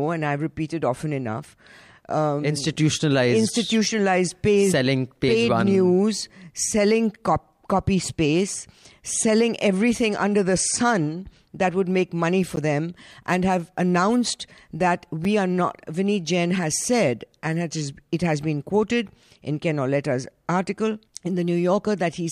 and I've repeated often enough. Um, institutionalized, institutionalized, paid, selling paid news, selling cop- copy space, selling everything under the sun that would make money for them, and have announced that we are not. Vineet Jain has said, and it has been quoted in Ken Auletta's article, in the New Yorker that he